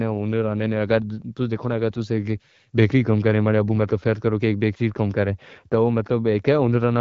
نہ آنے نہ دیکھنا کہ تو سے بیکری کم کریں۔ ماری ابو میں تو فرق ہے کہ ایک بیکری کم کرے تو وہ مطلب ہونے رہانا